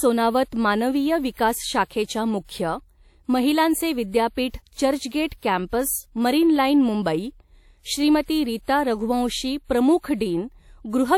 सोनावत मानविय विकास शाखेच्या मुख्य महिलांचे विद्यापीठ चर्चगेट कॅम्पस मरीन लाईन मुंबइ श्रीमती रीता रघुवंशी प्रमुख डीन गृह